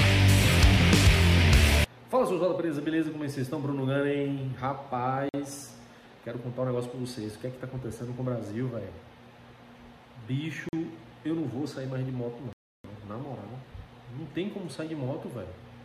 Fala, seus Presa, beleza? Como é vocês estão? Bruno hein? rapaz, quero contar um negócio pra vocês. O que é que tá acontecendo com o Brasil, velho? Bicho, eu não vou sair mais de moto, não, na moral. Não tem como sair de moto, velho.